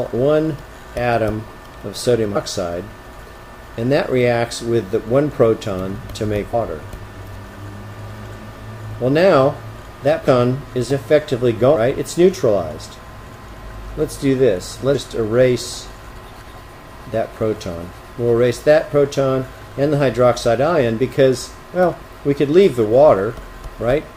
one atom of sodium hydroxide, and that reacts with the one proton to make water. Well, now that proton is effectively gone, right? It's neutralized. Let's do this. Let's just erase that proton. We'll erase that proton and the hydroxide ion because, well, we could leave the water, right?